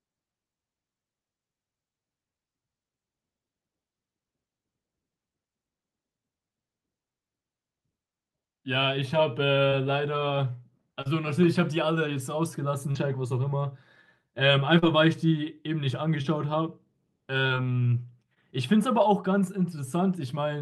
Ja, ich habe äh, leider. Also natürlich, ich habe die alle jetzt ausgelassen, Shaq, was auch immer. Ähm, einfach weil ich die eben nicht angeschaut habe. Ähm, ich finde es aber auch ganz interessant. Ich meine,